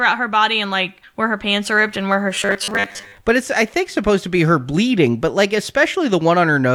throughout her body and like where her pants are ripped and where her shirts are ripped. But it's I think supposed to be her bleeding, but like especially the one on her